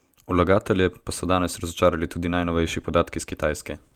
Vlagatelje pa so danes razočarali tudi najnovejši podatki s Kitajske.